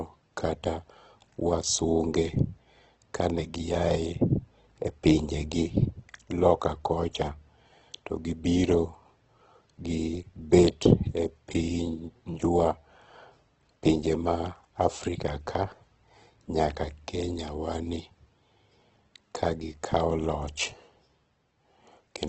kata wasunge' kane giyae e pinjegi loka kocha kane gibiro gibet e pinjwa e pinje mar Afika kae nyaka Kenyawani ka gikawo loch kendo